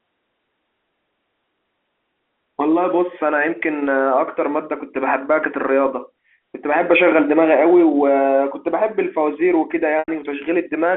والله بص انا يمكن اكتر ماده كنت بحبها كانت الرياضه كنت بحب اشغل دماغي قوي وكنت بحب الفوازير وكده يعني وتشغيل الدماغ